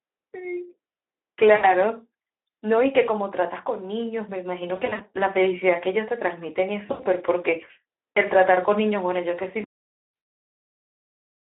Claro, no, y que como tratas con niños, me imagino que la, la felicidad que ellos te transmiten es súper, porque el tratar con niños, bueno, yo que soy